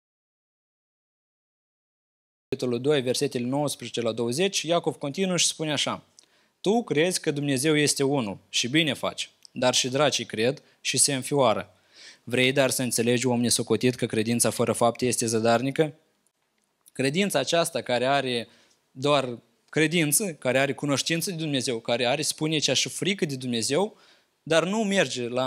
capitolul 2, versetele 19 la 20, Iacov continuă și spune așa, Tu crezi că Dumnezeu este unul și bine faci, dar și dracii cred și se înfioară. Vrei dar să înțelegi om nesocotit că credința fără fapte este zădarnică? Credința aceasta care are doar credință, care are cunoștință de Dumnezeu, care are spune cea și frică de Dumnezeu, dar nu merge la